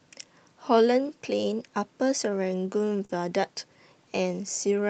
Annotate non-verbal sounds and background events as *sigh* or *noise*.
*noise* Holland Plain Upper Serangoon Viaduct and Sireh